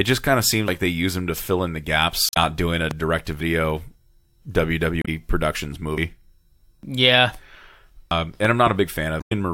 just kind of seems like they use him to fill in the gaps not doing a direct to video WWE Productions movie. Yeah, um, and I'm not a big fan of in